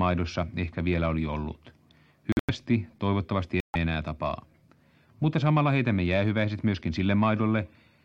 maidossa ehkä vielä oli ollut – Hyvästi, toivottavasti emme enää tapaa. Mutta samalla heitämme jäähyväiset myöskin sille maidolle,